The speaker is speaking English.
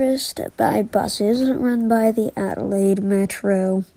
serviced by buses run by the Adelaide Metro.